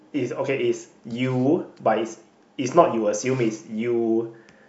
it's okay it's you but it's it's not you assume it's you